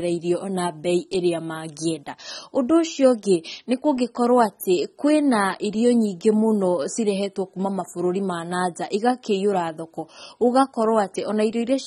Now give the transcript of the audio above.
irio na mbei ĩrĩa mangĩenda, ũndũ ũcio ũngĩ, nĩ kũngĩkorwo atĩ kwĩna irio nyingĩ mũno cirehetwo kuuma maburũri ma nanja igakĩihũra thoko, gũgagĩkorwo atĩ ona irio iria